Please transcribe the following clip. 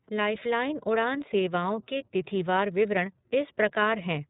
Lifeline उड़ान सेवाओं के तिथिवार विवरण इस प्रकार हैं।